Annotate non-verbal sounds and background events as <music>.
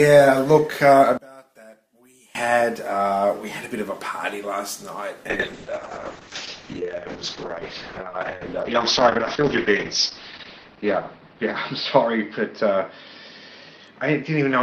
Yeah, look uh, about that. We had uh, we had a bit of a party last night, and uh, yeah, it was great. Uh, and yeah, I'm sorry, but I filled your bins. Yeah, yeah, <laughs> I'm sorry, but I didn't even know